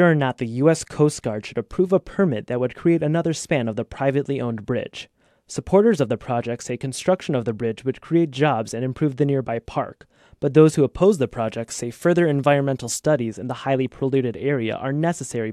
or not the U.S. Coast Guard should approve a permit that would create another span of the privately owned bridge. Supporters of the project say construction of the bridge would create jobs and improve the nearby park, but those who oppose the project say further environmental studies in the highly polluted area are necessary